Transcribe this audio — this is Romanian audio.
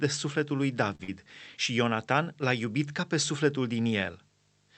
de sufletul lui David și Ionatan l-a iubit ca pe sufletul din el.